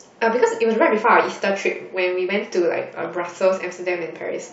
uh it was right before our Easter trip when we went to like uh Brussels Amsterdam and Paris